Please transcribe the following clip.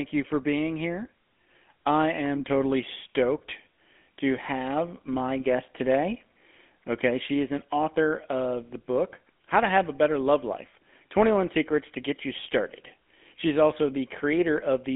you for being here. I am totally stoked to have my guest today. Okay, she is an author of the book How to Have a Better Love Life 21 Secrets to Get You Started. She's also the creator of the